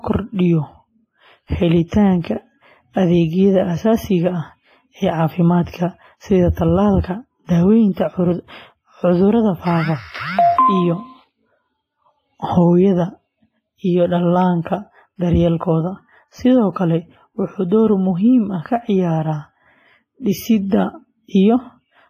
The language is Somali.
kordhiyo helitaanka adeegyada aasaasiga ah ee caafimaadka, sida talaalka, daaweynta cudurrada faafa, iyo hooyada iyo dhallaanka daryeelkooda. Sidoo kale, wuxuu door muhiim ah ka ciyaaraa dhisidda iyo